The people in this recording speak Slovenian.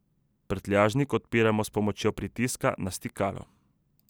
Prtljažnik odpiramo s pomočjo pritiska na stikalo.